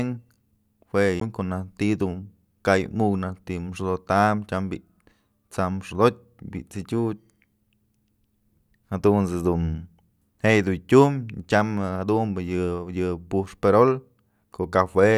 jue ye tyumbyë ko'o najty ti'i ka'ay ukyë naj dum xodotam tyam bi'i t'sam xodotyë, bi'i t'sëdyut jadunt's jedun je'e yëdun tyum tyam jadunbë yë pux perol ko'o cajue